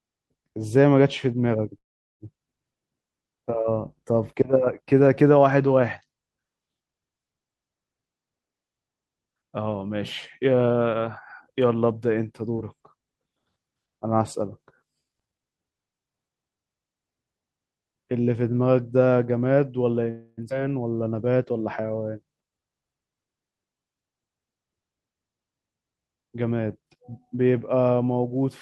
ازاي ما جاتش في دماغك اه طب كده كده كده واحد واحد اه ماشي يا- يلا ابدأ انت دورك انا هسألك اللي في دماغك ده جماد ولا انسان ولا نبات ولا حيوان جماد بيبقى موجود في